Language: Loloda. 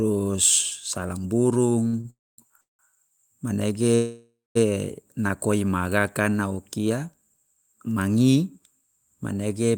trus salang burung, manege nako i magakana o kia mangi manege